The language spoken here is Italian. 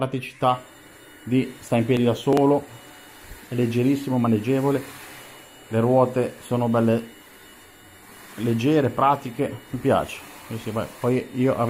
praticità di stare in piedi da solo è leggerissimo maneggevole le ruote sono belle leggere pratiche mi piace poi io